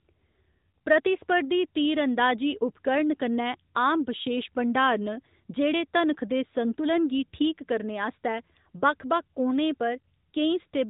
प्रतिस्पर्धी तीर अंदाजी उपकरण कन्नै आम बशेश भंडार न जेह्‌‌ड़े धनख दे संतुलन गी ठीक करने आस्तै बक्ख बक्ख कोणें पर केईं